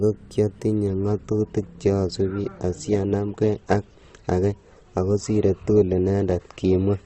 ko kiatinye ngatutik che asubi asianamgei ak agei , ako sire tugul inendet." kimwaa.